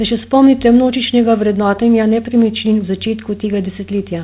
Se še spomnite množičnega vrednotenja nepremičnin v začetku tega desetletja?